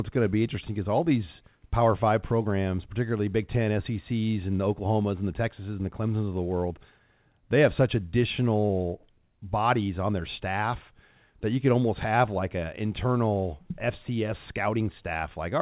what's going to be interesting because all these Power Five programs, particularly Big Ten, SECs, and the Oklahomas and the Texases and the Clemson's of the world, they have such additional bodies on their staff that you could almost have like an internal FCS scouting staff. Like, all